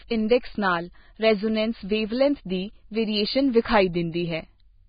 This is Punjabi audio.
ਇੰਡੈਕਸ ਨਾਲ ਰੈਜ਼ੋਨੈਂਸ ਵੇਵਲੈਂਥ ਦੀ ਵੇਰੀਏਸ਼ਨ ਵਿਖਾਈ ਦਿੰਦੀ ਹੈ।